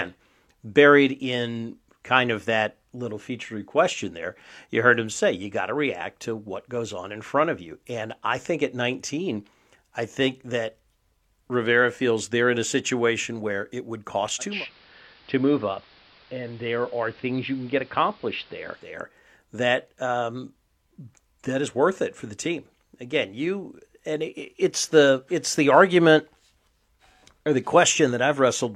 buried in kind of that little feature question there, you heard him say, you got to react to what goes on in front of you. And I think at 19, I think that Rivera feels they're in a situation where it would cost too much to move up, and there are things you can get accomplished there that um, that is worth it for the team. Again, you and it's the it's the argument or the question that I've wrestled